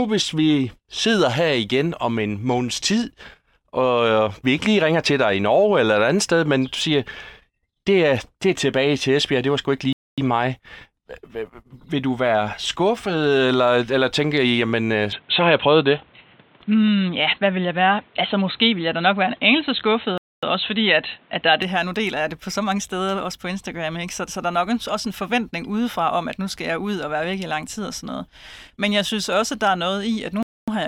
hvis vi sidder her igen om en måneds tid, og øh, vi ikke lige ringer til dig i Norge eller et andet sted, men du siger, det er, det er tilbage til Esbjerg, det var sgu ikke lige mig. Vil du være skuffet, eller, eller tænke, jamen, øh, så har jeg prøvet det? Mm, ja, hvad vil jeg være? Altså måske vil jeg da nok være en anelse skuffet, også fordi at, at der er det her, nu deler jeg det på så mange steder, også på Instagram, ikke? Så, så der er nok en, også en forventning udefra om, at nu skal jeg ud og være væk i lang tid og sådan noget. Men jeg synes også, at der er noget i, at nu har jeg